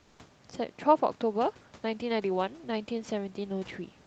twelve October nineteen ninety one nineteen seventeen O three